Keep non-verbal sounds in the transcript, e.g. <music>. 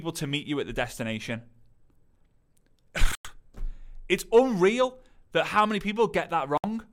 people to meet you at the destination. <sighs> it's unreal that how many people get that wrong.